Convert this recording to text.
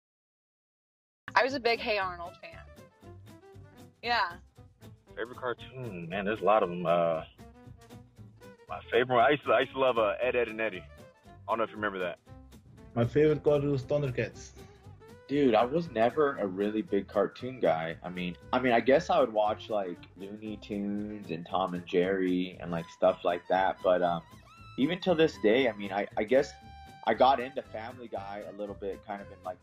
I was a big Hey Arnold fan. Yeah. Favorite cartoon? Man, there's a lot of them. Uh, my favorite I used to, I used to love uh, Ed, Ed, and Eddy. I don't know if you remember that. My favorite cartoon was Thundercats dude, I was never a really big cartoon guy. I mean, I mean, I guess I would watch like Looney Tunes and Tom and Jerry and like stuff like that. But um, even till this day, I mean, I, I guess I got into Family Guy a little bit, kind of in like